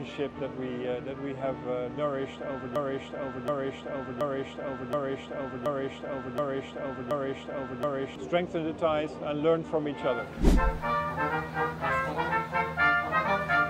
that we uh, that we have uh, nourished over the strengthen the ties and learn from each other.